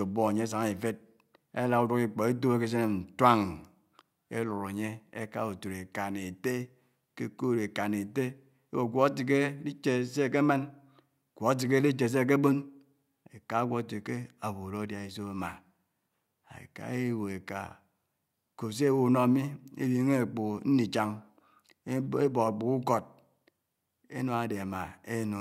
éjukpò ányè ságá ifèd, álád uduk ikpò ètòbò kè isin èm tuàn, élud ányè ékaa utut ékà nè étté, ékòd ékà nè étté ébò gwò tikè di chè sé ákè mán, gwó tiké dĩchè sè ákè bòn, ékà ágwò átikè ábuud ádiá isò ámà édibò ékà, kòb sé ábunó mi. ákpògò nlicháng, ébò ákpògò ukód, énàm ádè émà énuk